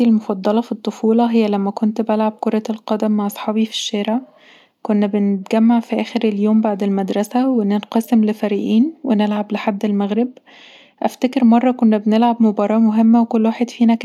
المفضلة في الطفولة هي لما كنت بلعب كرة القدم مع صحابي في الشارع. كنا بنجمع في آخر اليوم بعد المدرسة، ونتقسم لفريقين ونلعب لحد المغرب.أفتكر مرة كنا بنلعب مباراة مهمة، وكل واحد فينا كان